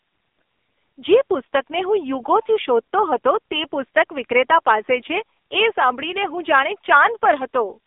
જે પુસ્તકને હું યુગોથી શોધતો હતો તે પુસ્તક વિક્રેતા પાસે છે એ સાંભળીને હું જાણે ચાંદ પર હતો!